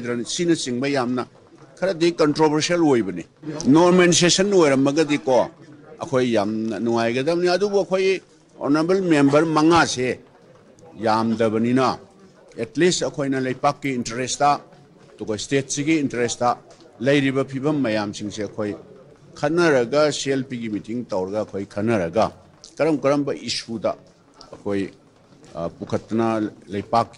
सिन सिंगबा यामना खरदि कंट्रोवर्शियल होइबने नॉर्मेंसेशन ओरमगदि को याम ऑनरेबल मेंबर मंगा से यामदबनिना एटलीस्ट अखोयना लेपाकि इंटरेस्टा तो स्टेट सिगी इंटरेस्टा लेरिबा फिबम मयाम सिंग से अखोय खनरगा सीएलपी की मीटिंग तौर अखोय खनरगा करम करम इशूदा अखोई ꯄꯨꯈꯠꯇꯨꯅ ꯂꯩꯄꯥꯛꯀꯤ